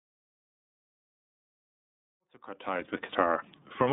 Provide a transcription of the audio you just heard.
in eastern Libya, and the Maldives have also cut ties with Qatar. For more